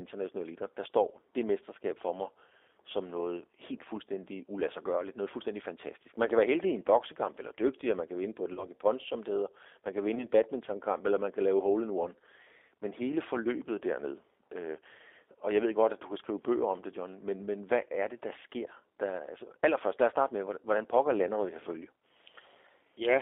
international idræt, der står det mesterskab for mig som noget helt fuldstændig ulassergørligt, noget fuldstændig fantastisk. Man kan være heldig i en boksekamp, eller dygtig, og man kan vinde på et lucky punch, som det hedder. Man kan vinde badmintonkamp, eller man kan lave hole-in-one. Men hele forløbet dernede, øh, og jeg ved godt, at du kan skrive bøger om det, John, men, men hvad er det, der sker der, altså, allerførst, lad os starte med, hvordan pokker lander du i her følge? Ja,